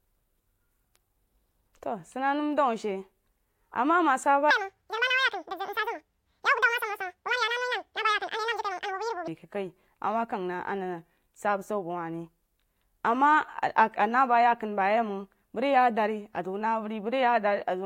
to sid nam daumshi ama ama sa nam daunshi bam jana ba na wu ayaknu dəg zəg nsa zəg məng yau bəg dau ma som iju asom məg ma rig ya na noi namma na bəg a yaknu anəg ye namma jirikaiməg wu bəg yiribu bəi a ke kə a wo kəg nə anəg sabusu bəg wu ni ama ana ba ayaknu bayiməng bəg rig ya adari a zuo na quəri məg ya adari n ɛuo